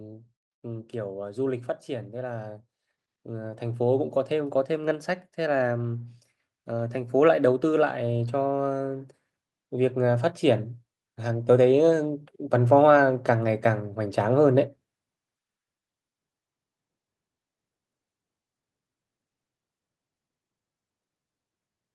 ừ, kiểu à, du lịch phát triển thế là Ờ, thành phố cũng có thêm có thêm ngân sách thế là ờ, thành phố lại đầu tư lại cho việc ờ, phát triển hàng tôi thấy ờ, Văn Phó Hoa càng ngày càng hoành tráng hơn đấy